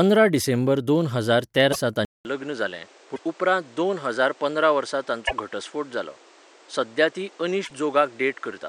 पंदरा डिसेंबर दोन हजार तेरा दिसा तांचें लग्न जालें, पूण उपरांत दोन हजार पंदरा वर्सा तांचो घटस्फोट जालो.सध्या ती अनीश जोगाक डेट करता.